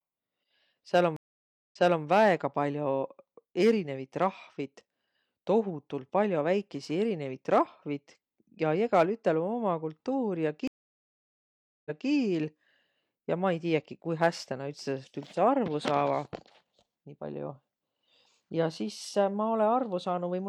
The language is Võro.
Sääl om väega pall'o erinevit rahvit, tohutult pall'o väikeisi erinevit rahvit ja egälütel om umakultuur ja kiil ja ma ei tiiäki, ku häste nä ütstõõsõst üldse arvu saavaq. Nii pall'o. Ja sis ma olõ arvo saanuq vai mul